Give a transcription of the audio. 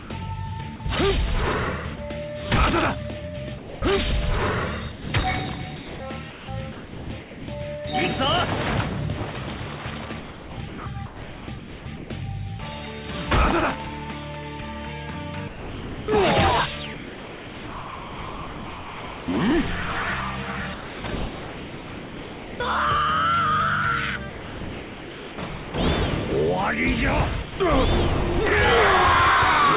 ぞまだだ終わりじゃ